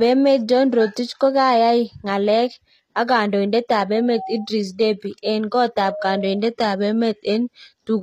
emet john rotich kokaya ngalalek ak Kandoitet ap emet Idris Debby en kotap kondoitet ap eemet en